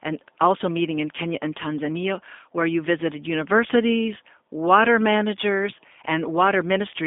and also meeting in Kenya and Tanzania, where you visited universities, water managers, and water ministries,